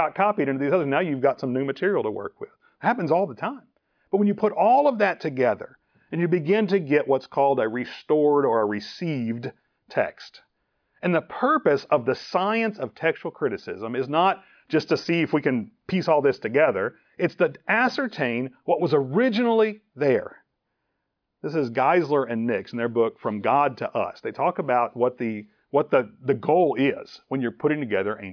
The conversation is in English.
got copied into these others. Now you've got some new material to work with. It happens all the time. But when you put all of that together and you begin to get what's called a restored or a received text. And the purpose of the science of textual criticism is not just to see if we can piece all this together. It's to ascertain what was originally there. This is Geisler and Nix in their book, From God to Us. They talk about what the what the, the goal is when you're putting together